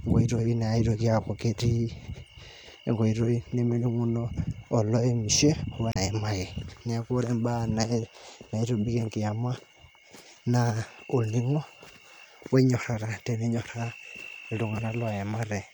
nkoitoi naitoki aaku ketii nkoitoi nemening'uno oloemshe oo enaemaki, naaku ore embaa naitobik enkiema naa olning'o oinyorata teninyora ltungana loemate.